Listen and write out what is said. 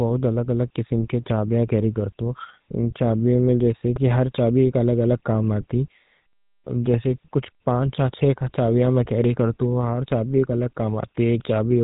بہت الگ الگ قسم کے چابیاں کیری کرتو، چابیوں میں جیسے کہ ہر چابی ایک الگ الگ کام آتی۔ جیسے کچھ چار پانچ چابیاں میں کیری کرتو، ہر چابی ایک الگ کام آتی۔